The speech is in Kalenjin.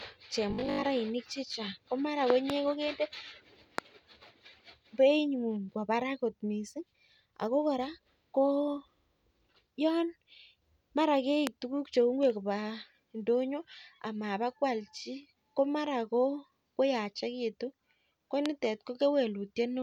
chemung'arainik chechan'g ako mara inye ko kende being'yung kowa barak kot mising. Ako kora yon mara keip tukuk cheu ngwek koba ndoyo amapokwol chii ko mara koyachekitu ko nitet ko kewelutiet neo